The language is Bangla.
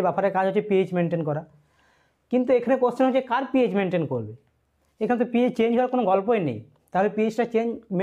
যে বাফারের কাজ হচ্ছে পিএইচ মেনটেন করা কিন্তু এখানে কোশ্চেন হচ্ছে কার পিএইচ মেনটেন করবে এখানে তো পিএইচ চেঞ্জ হওয়ার কোনো গল্পই নেই তাহলে পিএইচটা চেঞ্জ